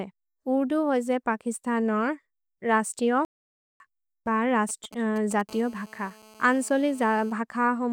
उर्दु होय्जे पकिस्तनर् रश्तियो बर् जतियो भख। अन्सोलि भख,